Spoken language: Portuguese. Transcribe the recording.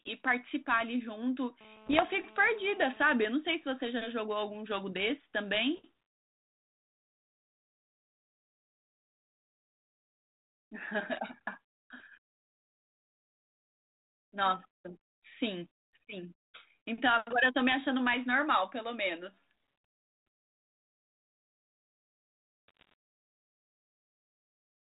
e, e participar ali junto. E eu fico perdida, sabe? Eu não sei se você já jogou algum jogo desse também. Nossa, sim, sim. Então agora eu tô me achando mais normal, pelo menos.